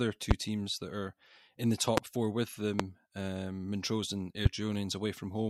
other two teams that are in the top four with them, um, Montrose and Ayr away from